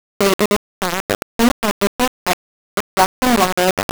say it is a sign that the pain from April's hike was lasting longer than